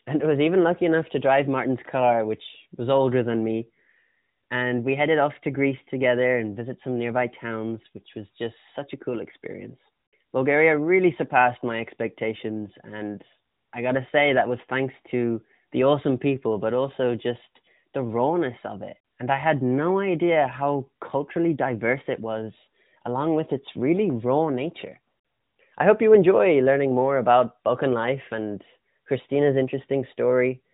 And I was even lucky enough to drive Martin's car, which was older than me. And we headed off to Greece together and visit some nearby towns, which was just such a cool experience. Bulgaria really surpassed my expectations, and I gotta say, that was thanks to the awesome people, but also just the rawness of it. And I had no idea how culturally diverse it was, along with its really raw nature. I hope you enjoy learning more about Balkan life and Christina's interesting story.